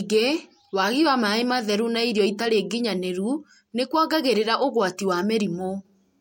ningĩ, wagi wa maĩ matheru na irio itarĩ nginyanĩru nĩ kuongagĩrĩra ũgwati wa mĩrimũ